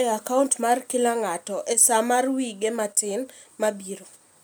e akaunt mar kila ng'ato, e saa mar wige matin mabiro.